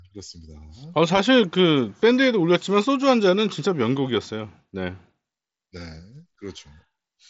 그렇습니다. 어, 사실 그 밴드에도 올렸지만 소주 한 잔은 진짜 명곡이었어요. 네. 네. 그렇죠.